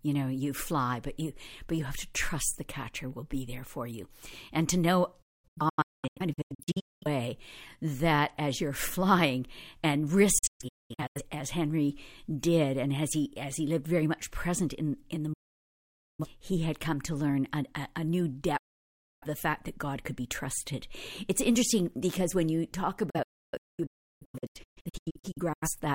you know you fly but you but you have to trust the catcher will be there for you and to know God in that kind of a deep way that as you're flying and risking as as Henri did and as he as he lived very much present in in the he had come to learn a, a, new depth the fact that God could be trusted. It's interesting because when you talk about you are the beloved, that he he grasped that.